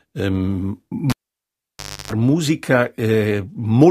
um, modo musica eh, molto